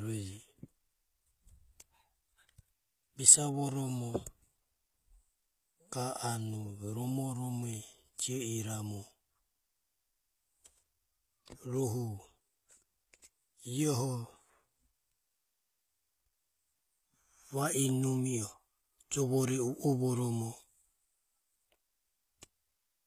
Bisavoromo ga anue romorome jio iramu rohu ieho va i numieho jovore u o voromo